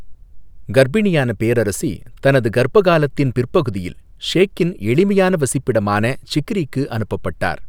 கர்ப்பிணியான பேரரசி தனது கர்ப்ப காலத்தின் பிற்பகுதியில் ஷேக்கின் எளிமையான வசிப்பிடமான சிக்ரிக்கு அனுப்பப்பட்டார்.